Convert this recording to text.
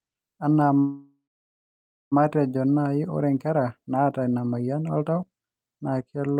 anaa maetejo nai ore nkera naata ina moyian oltau na kelo